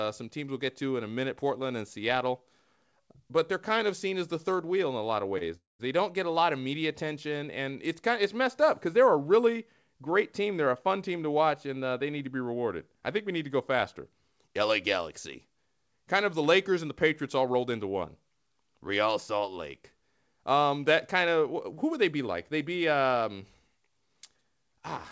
uh, some teams we'll get to in a minute Portland and Seattle. But they're kind of seen as the third wheel in a lot of ways. They don't get a lot of media attention, and it's kind of, it's messed up because they're a really great team. They're a fun team to watch, and uh, they need to be rewarded. I think we need to go faster. LA Galaxy. Kind of the Lakers and the Patriots all rolled into one. Real Salt Lake. Um, that kind of who would they be like? They'd be um, ah,